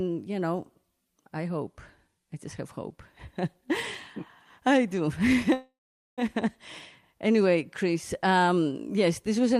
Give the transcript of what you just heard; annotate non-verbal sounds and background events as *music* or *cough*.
you know i hope i just have hope *laughs* i do *laughs* anyway chris um, yes this was an